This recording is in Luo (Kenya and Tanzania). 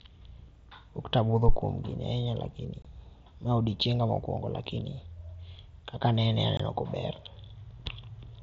Pokta abudho kuom gini ahinya lakini ma odiochienga mokwongo lakini kaka anene aneno ka ober.